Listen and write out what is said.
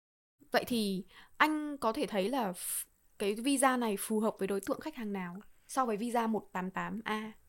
vậy thì anh có thể thấy là cái visa này phù hợp với đối tượng khách hàng nào so với visa 188A